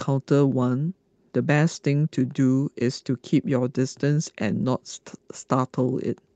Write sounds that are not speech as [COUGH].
encounter one the best thing to do is to keep your distance and not [UNINTELLIGIBLE] startle it